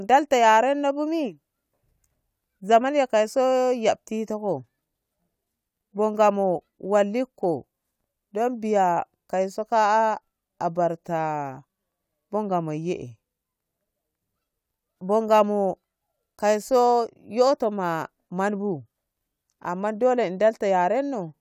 dalta yarenno bu ni zamanye kai so yaftitako bo Ngamo wallikko don biya kai so ka'a abarta bo Ngamo ye eh bo Ngamo kai so yoto ma manbu amma dole in dalta yarenno